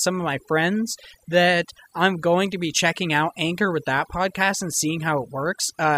some of my friends that I'm going to be checking out Anchor with that podcast and seeing how it works. Uh,